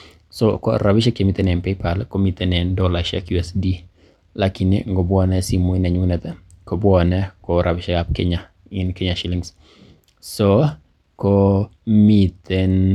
So ko rabishek chemiten en Paypal komiten en dollaishek USD lakini ngobwone simoit nenyunet kobwone ko rabishek ab Kenya Kenya shillings. So ko miten